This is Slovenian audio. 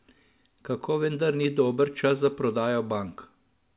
Kako vendar ni dober čas za prodajo bank?